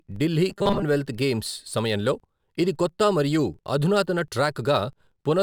Delhi Commonwealth Games సమయంలో ఇది కొత్త మరియు అధునాతన ట్రాక్గా